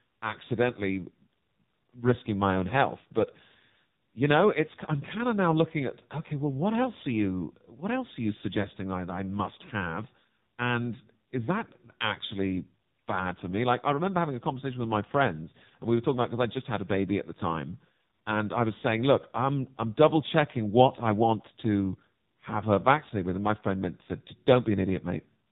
accidentally risking my own health. But you know, it's I'm kind of now looking at okay, well, what else are you what else are you suggesting that I must have, and is that actually bad for me? Like I remember having a conversation with my friends, and we were talking about because I just had a baby at the time, and I was saying, look, I'm I'm double checking what I want to have her vaccinated with, and my friend went said, don't be an idiot, mate,